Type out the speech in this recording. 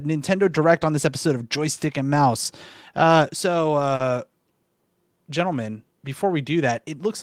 Nintendo Direct on this episode of Joystick and Mouse. Uh, so, uh, gentlemen, before we do that, it looks